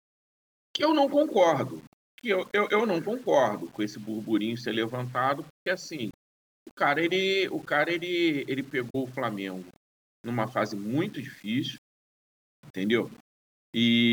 que eu não concordo, que eu, eu, eu não concordo com esse burburinho ser levantado, porque assim, o cara ele, o cara ele, ele pegou o Flamengo numa fase muito difícil, entendeu?